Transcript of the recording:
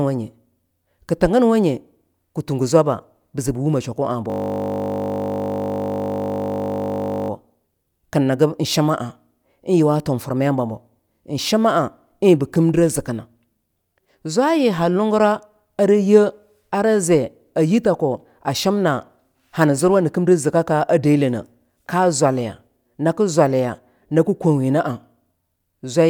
thiginwanye ki thiginwanye ki tugu zwalba bi zibu wumeh shwaku abu ki nigib shima a en yuwa turfinya mabo en shima a en bii kindire ziki nai zwayi ha nunguro ara ye areze aye tako a shrimna hani zirwo hani kimdir zikaka a deleh ne ka zwali nakii zwaliya naki kowe naa